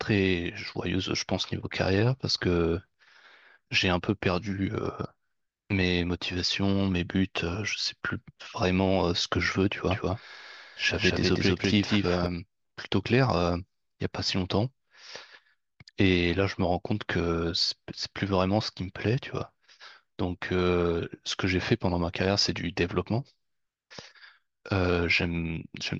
très joyeuse, je pense, niveau carrière, parce que j'ai un peu perdu euh, mes motivations, mes buts, euh, je sais plus vraiment euh, ce que je veux, tu vois. J'avais des objectifs euh, plutôt clairs euh, il y a pas si longtemps, et là je me rends compte que c'est c'est plus vraiment ce qui me plaît, tu vois. Donc euh, ce que j'ai fait pendant ma carrière, c'est du développement. Euh, j'aime j'aime